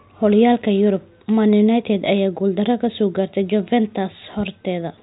Horyalka yurib: Man United ayaa guuldarro ka soo gaartay Juventus horteeda